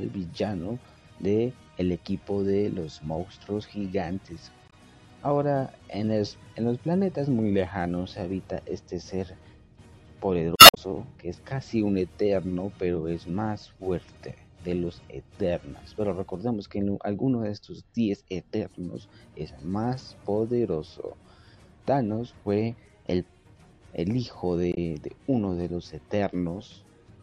villano de el equipo de los monstruos gigantes Ahora, en, los planetas muy lejanos habita este ser poderoso que es casi un eterno, pero es más fuerte de los eternos. Pero recordemos que en alguno de estos 10 eternos es más poderoso. Thanos fue el, hijo de, de, uno de los eternos